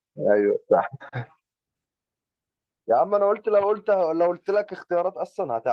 ايوه صح يا عم انا قلت لو قلت لو قلت لك اختيارات اصلا